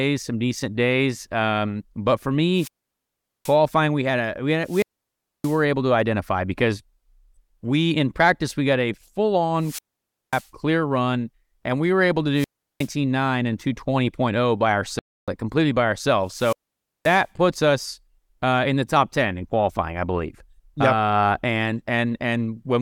days, some decent days, um, but for me qualifying, we had a we had able to identify because we in practice we got a full on clear run, and we were able to 219.9 and 220.0 by ourselves, like completely by ourselves. that puts us uh, in the top 10 in qualifying, I believe. Yep. Uh, and and and when